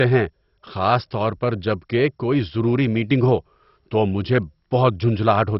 ہیں، خاص طور پر جب کہ کوئی ضروری میٹنگ ہو، تو مجھے بہت جھنجھلاہٹ